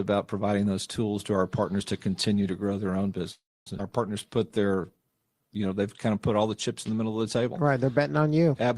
about providing those tools to our partners to continue to grow their own business. Our partners put their you know they've kind of put all the chips in the middle of the table. Right, they're betting on you.